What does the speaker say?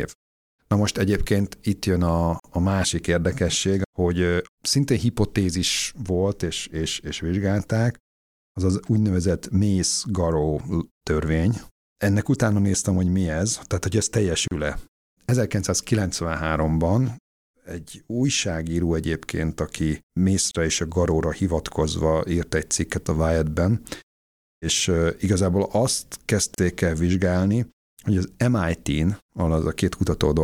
év. Na most egyébként itt jön a, a másik érdekesség, hogy szintén hipotézis volt, és, és, és vizsgálták, az az úgynevezett Mész-Garó törvény. Ennek utána néztem, hogy mi ez, tehát hogy ez teljesül-e. 1993-ban egy újságíró egyébként, aki Mészre és a Garóra hivatkozva írt egy cikket a Wyatt-ben, és igazából azt kezdték el vizsgálni, hogy az MIT-n, ahol az a két kutató